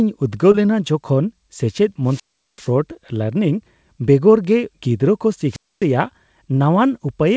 ᱩᱫᱜᱟᱟᱹᱣ ᱞᱮᱱᱟ ᱡᱚᱠᱷᱚᱱ ᱥᱮᱪᱮᱫ ᱨᱳᱴ ᱞᱟᱨᱱᱤᱝ ᱵᱮᱜᱚᱨ ᱜᱮ ᱜᱤᱫᱽᱨᱟᱹ ᱠᱚ ᱨᱮᱭᱟᱜ ᱱᱟᱣᱟᱱ ᱩᱯᱟᱹᱭᱮ